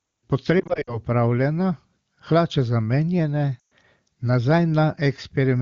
Potreba je opravljena, hlače zamenjane, nazaj na